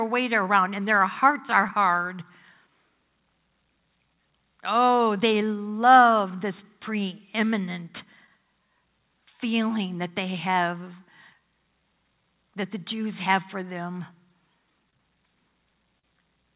weight around and their hearts are hard. Oh, they love this preeminent feeling that they have, that the Jews have for them.